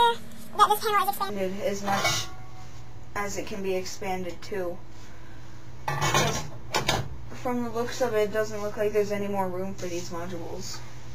sure that this panel is expanded as much as it can be expanded to. From the looks of it, it doesn't look like there's any more room for these modules.